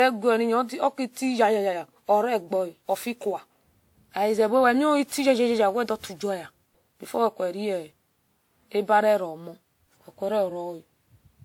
vonina oktiyaya ya oregea oficoa azebo wem obi ya ya ya wedobwge before wecorebare roma fico roroe